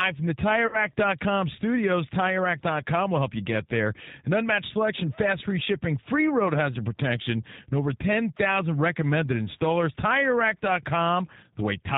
from the TireRack.com studios. TireRack.com will help you get there. An unmatched selection, fast free shipping, free road hazard protection, and over 10,000 recommended installers. TireRack.com, the way